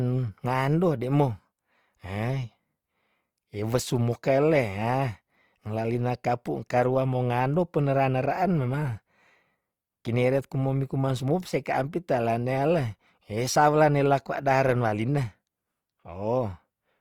ngando de moh "hah" iwes sumoka le "hah" lalina kapu karua monga ando penera- neraan mema kineret kumombi kuman sumop seka ampit tala niale "heh" saula nela kuat daren walin na,